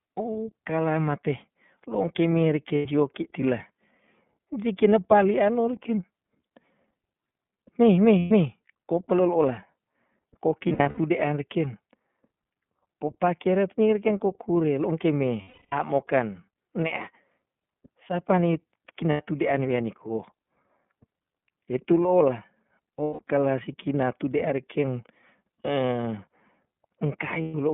Okalah mate lo ong ke me reken si oki tila, jiki nepalia no reken mei meh meh ko peleloula, ko kinatu de ah reken ko pakeret ni reken kukure lo ong ke me nda moken, ne ah sapa nit kina tu dean wean niko wetu loula okalah si ki natu de rekeng engkayu lo